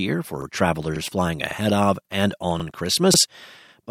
year for travelers flying ahead of and on Christmas, but